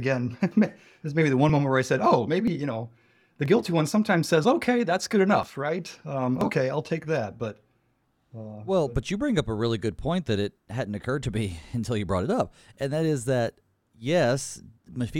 again, this is maybe the one moment where I said, oh, maybe, you know, the guilty one sometimes says, okay, that's good enough, right? Um, okay, I'll take that. But. Uh, well, but you bring up a really good point that it hadn't occurred to me until you brought it up. And that is that, yes,